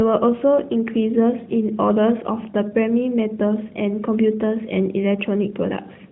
were also increases in orders of the primary metals and computers and electronic products